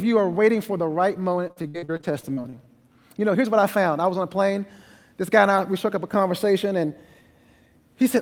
you are waiting for the right moment to give your testimony. You know, here's what I found. I was on a plane. This guy and I, we struck up a conversation, and he said,